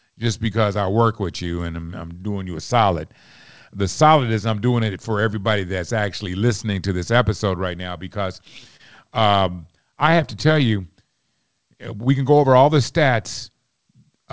just because I work with you and I'm, I'm doing you a solid. The solid is I'm doing it for everybody that's actually listening to this episode right now because um, I have to tell you, we can go over all the stats